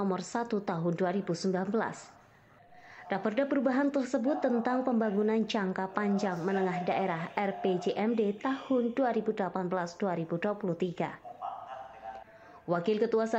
Nomor 1 Tahun 2019. Raperda perubahan tersebut tentang pembangunan jangka panjang menengah daerah RPJMD tahun 2018-2023. Wakil Ketua 1